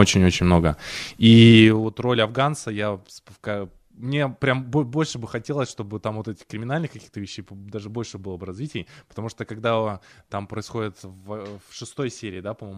очень-очень много. И вот роль афганца я мне прям больше бы хотелось, чтобы там вот этих криминальных каких-то вещей даже больше было бы развитий, потому что когда там происходит в, в шестой серии, да, по-моему,